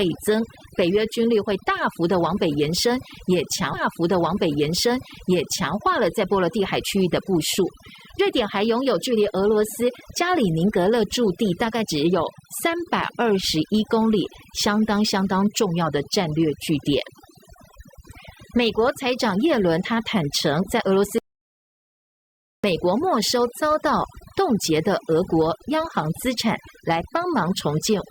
增，北约军力会大幅的往北延伸，也强化了在波罗的海区域的部署。瑞典还拥有距离俄罗斯加里宁格勒驻地大概只有三百二十一公里，相当相当重要的战略据点。美国财长耶伦，他坦诚，在俄罗斯美国没收遭到冻结的俄国央行资产，来帮忙重建